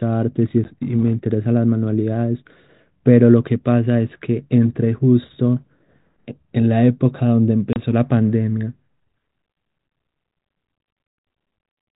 artes y, y me interesan las manualidades, pero lo que pasa es que entré justo e, en la época donde empezó la pandemia.